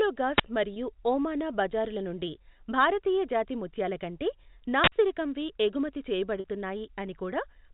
అపోలోగాస్ మరియు ఓమానా బజారుల నుండి భారతీయ జాతి ముత్యాల కంటే నాసిరకంవి ఎగుమతి చేయబడుతున్నాయి అని కూడా